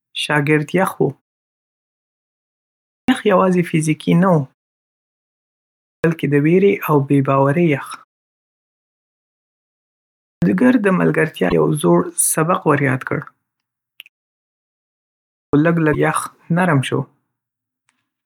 شاګرد یې یخ وو. خو یخ یوازې فزیکي نه و، بلکې د ویرې او بې‌باورۍ یخ. جادوګر د ملګرتیا یو زوړ سبق ور یاد کړ، لږ لږ، یخ نرم شو،